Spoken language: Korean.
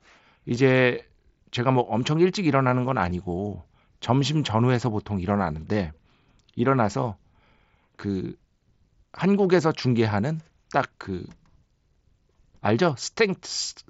이제 제가 뭐 엄청 일찍 일어나는 건 아니고 점심 전후에서 보통 일어나는데 일어나서 그 한국에서 중계하는 딱 그 알죠? 스탱